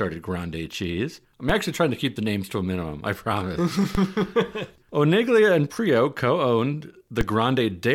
started Grande Cheese. I'm actually trying to keep the names to a minimum, I promise. Oniglia and Prio co owned the Grande